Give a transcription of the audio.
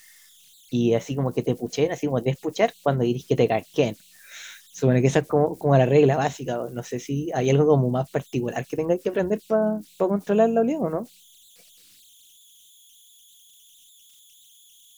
Y así como que te puchen, así como despuchar, cuando queréis que te casquen. Supone que esa es como, como la regla básica. o No sé si hay algo como más particular que tengáis que aprender para controlar la oleada o no.